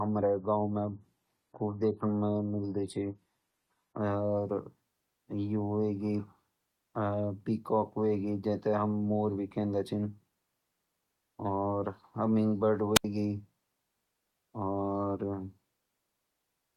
हमरा गांव म देखण कु मिल्दु छ और यू होएगी पीकाॅक होएगी जै थैं हम मोर भी कंहदा छना और हमिंग बर्ड होएगी और हमिंग बर्ड होएगी और